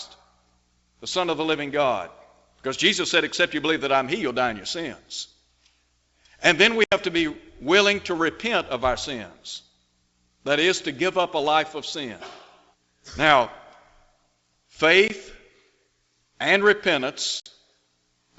the Son of the living God. Because Jesus said, Except you believe that I'm He, you'll die in your sins. And then we have to be willing to repent of our sins. That is, to give up a life of sin. Now, faith and repentance